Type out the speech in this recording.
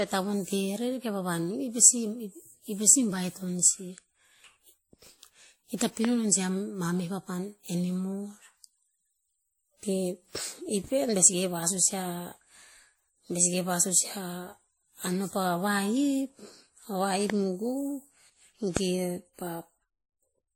a tavon rer ke pa vaniu i pasi, i pasi baiton sih. I hikta pino anon sih ama meh papan enamor. Pe, i pet be seke vasus yia, be seke vasus yia a no pa vahip. A vahip gu ge pa